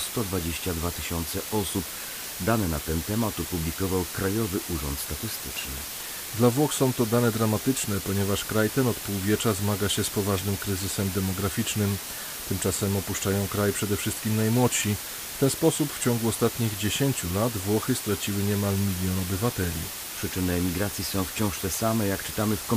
122 tysiące osób. Dane na ten temat opublikował Krajowy Urząd Statystyczny. Dla Włoch są to dane dramatyczne, ponieważ kraj ten od półwiecza zmaga się z poważnym kryzysem demograficznym. Tymczasem opuszczają kraj przede wszystkim najmłodsi. W ten sposób w ciągu ostatnich 10 lat Włochy straciły niemal milion obywateli. Przyczyny emigracji są wciąż te same, jak czytamy w